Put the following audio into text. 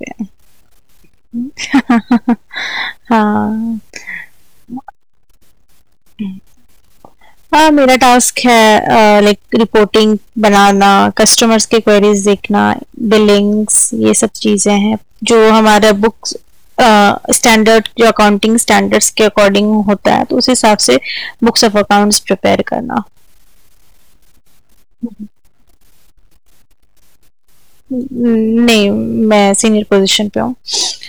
हाँ हाँ मेरा टास्क है लाइक रिपोर्टिंग बनाना कस्टमर्स की क्वेरीज देखना बिलिंग्स ये सब चीज़ें हैं जो हमारा बुक्स स्टैंडर्ड जो अकाउंटिंग स्टैंडर्ड्स के अकॉर्डिंग होता है तो उस हिसाब से बुक्स ऑफ अकाउंट्स प्रिपेयर करना न- नहीं मैं सीनियर पोजीशन पे हूँ